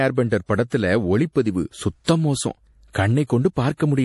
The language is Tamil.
ஏர்பெண்டர்" படத்துல ஒளிப்பதிவு சுத்த மோசம், கண்ணை கொண்டு பார்க்க